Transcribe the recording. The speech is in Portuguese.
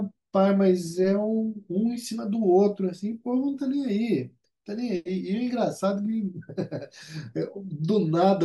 Rapaz, mas é um, um em cima do outro, assim, pô, não tá nem aí. Tá nem aí. E o engraçado é que É, do nada,